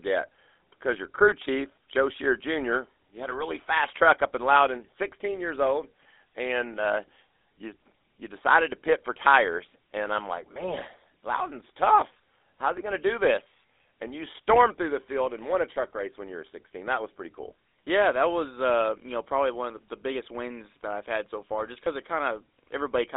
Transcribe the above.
forget because your crew chief, Joe Shear Jr., you had a really fast truck up in Loudon, 16 years old, and uh, you you decided to pit for tires. And I'm like, man, Loudon's tough. How's he going to do this? And you stormed through the field and won a truck race when you were 16. That was pretty cool. Yeah, that was uh, you know probably one of the biggest wins that I've had so far, just because it kind of everybody kind